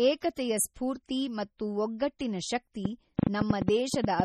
ಏಕತೆಯ ಸ್ಫೂರ್ತಿ ಮತ್ತು ಒಗ್ಗಟ್ಟಿನ ಶಕ್ತಿ ನಮ್ಮ ದೇಶದ